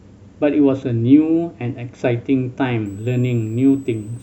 but it was a new and exciting time learning new things